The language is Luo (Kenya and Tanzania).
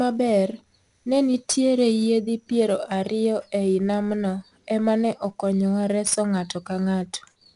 maber ne nitiere yiedhi piero ariyo ei namno ema ne okonyowa reso ng'ato ka ng'ato.